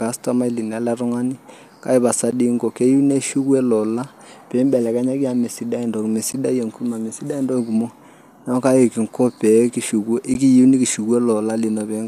orcustomer lino ele tung'ani kai pasa doi inko keyieu neshuku ele ola pee imbelekenyaki amu mee sidai ntokitin mesidan ntokitin neeku kai kinko pee ikiyieu nikishuku ele ola lino pee